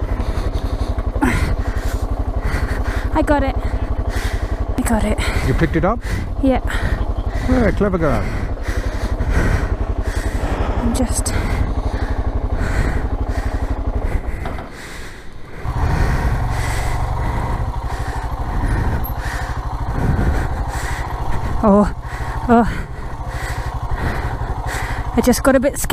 I got it. I got it. You picked it up? Yeah. Yeah, clever girl. I'm just or oh, oh, I just got a bit